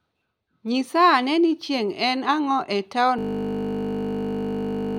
Nyisa ane ni chieng' en ang'o e taon